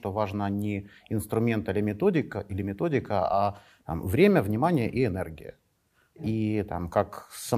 что важно не инструмент или методика, или методика а там, время, внимание и энергия. И там, как